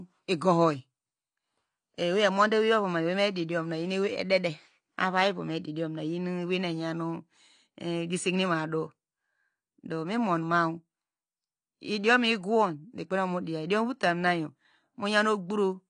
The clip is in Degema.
igoho, ewei emude ewei evomamu eweimedi diom na eyei edede, ewei evo mediya eye wei nu eyan ediyesemadu, do mimon ma idiom yor igowon ikpen okomu diya, idiom votanayo, oyan ogbro,